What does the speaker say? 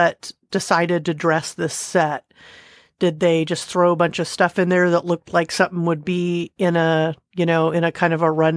that decided to dress this set? Did they just throw a bunch of stuff in there that looked like something would be in a, you know, in a kind of a